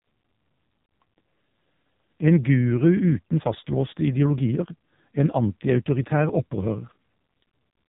En guru uten fastlåste ideologier, en antiautoritær opprører.